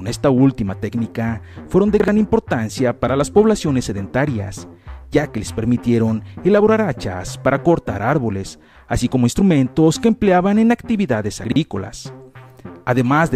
esta última técnica fueron de gran importancia para las poblaciones sedentarias, ya que les permitieron elaborar hachas para cortar árboles, así como instrumentos que empleaban en actividades agrícolas. Además de